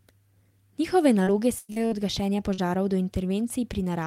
Njihove naloge segajo od gašenja požarov do intervencij pri